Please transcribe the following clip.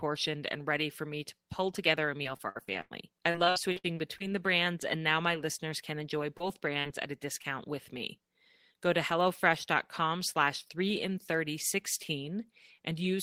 portioned and ready for me to pull together a meal for our family. I love switching between the brands, and now my listeners can enjoy both brands at a discount with me. Go to HelloFresh.com slash 3 in 3016 and use